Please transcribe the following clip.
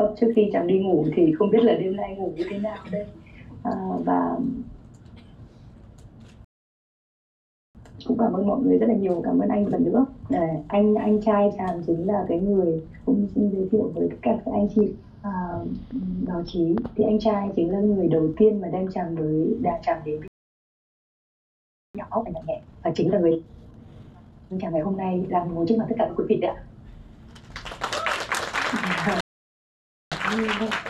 ấp trước khi chàng đi ngủ thì không biết là đêm nay ngủ như thế nào đây à, và cũng cảm ơn mọi người rất là nhiều cảm ơn anh một lần nữa à, anh anh trai tràm chính là cái người cũng xin giới thiệu với tất cả các anh chị à, báo chí thì anh trai chính là người đầu tiên mà đem chàng tới đã tràm đến với nhạc pop và nhạc nhẹ và chính là người chàng ngày hôm nay làm ngồi trước mặt tất cả quý vị ạ